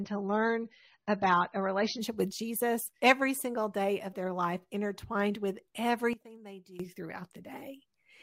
to learn about a relationship with Jesus every single day of their life, intertwined with everything they do throughout the day.